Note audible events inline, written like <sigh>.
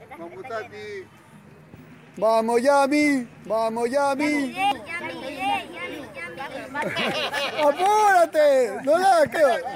Vamos, Tati. Vamos, Yami. Yami, Yami, Yami, Yami. Pásalo, pásalo. <laughs> ¡Apúrate! No le hagas caso tío.